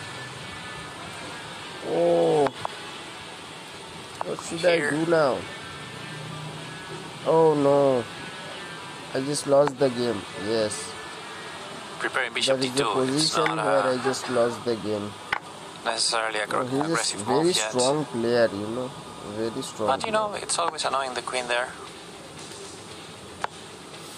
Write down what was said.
Oh. What should Here. I do now? Oh no. I just lost the game. Yes. Preparing bishop that is the position not, uh, where I just lost the game. Necessarily a no, he's aggressive a very strong yet. player, you know. Very strong. But you player. know, it's always annoying the queen there.